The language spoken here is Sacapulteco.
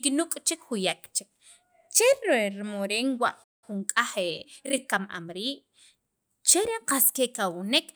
kiknok' chek juyaq chek cher moren wa' jun k'aj kam am rii' cheren qas kekawnek